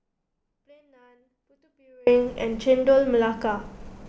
Piring and Chendol Melaka